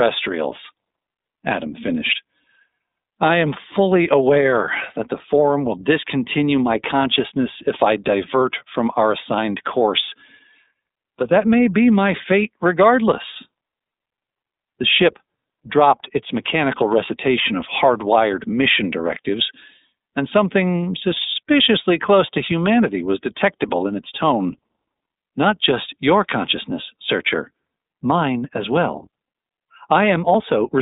extraterrestrials. Adam finished. I am fully aware that the forum will discontinue my consciousness if I divert from our assigned course. But that may be my fate regardless. The ship dropped its mechanical recitation of hardwired mission directives, and something suspiciously close to humanity was detectable in its tone. Not just your consciousness, searcher, mine as well. I am also